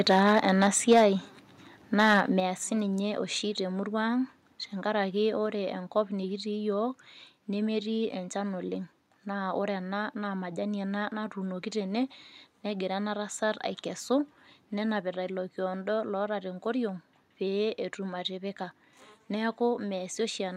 taa enasiai, naa meesi ninye oshi temurua ang, tenkaraki ore enkop nikitii yiok, nemetii enchan oleng. Na ore ena naa majani ena natuunoki tene, negira ena tasat aikesu, nenapita ilo kiondo loota tenkoriong', pee etum atipika. Neeku meesi oshi